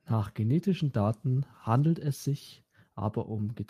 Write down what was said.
Nach genetischen Daten handelt es sich aber um